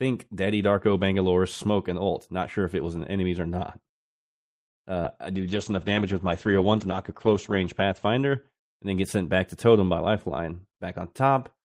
think Daddy Darko Bangalore smoke and ult. Not sure if it was an enemies or not. Uh, I do just enough damage with my 301 to knock a close range Pathfinder, and then get sent back to Totem by Lifeline. Back on top,